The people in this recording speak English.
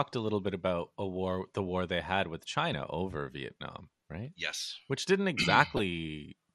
a little bit about a war, the war they had with China over Vietnam, right? Yes. Which didn't exactly,